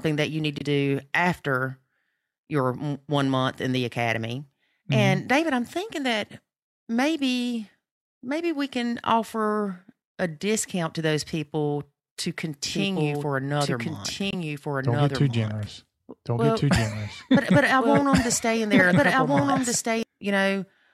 that you need to do after your one month in the academy. Mm-hmm. And David, I'm thinking that maybe maybe we can offer a discount to those people to continue for another month. Don't get too generous. Well, but but I want them to stay in there a couple months. You know,